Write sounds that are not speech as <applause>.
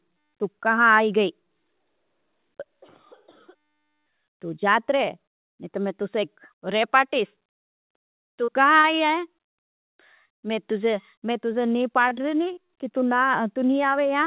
तु कहा आई गई <hesitation> तु जात रहे। निता में तुसे रे पाटीश तु कहा आई आई में तुझे नी पाट रहे नी। <hesitation> कि तु नी आवे याँ